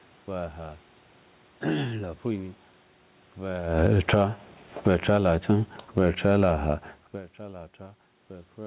kpaha fuyin, kpatra, kpatra la kyen, kpatra la ha kpatra la tra kpatra